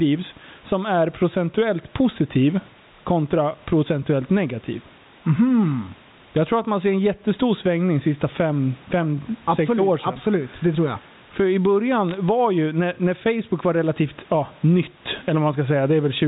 skrivs som är procentuellt positiv kontra procentuellt negativ. Mm. Jag tror att man ser en jättestor svängning de sista 5-6 år sedan. Absolut, det tror jag. För i början var ju, när, när Facebook var relativt ja, nytt, eller vad man ska säga, det är väl